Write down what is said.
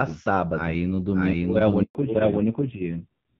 a sábado. Aí no domingo é o único dia.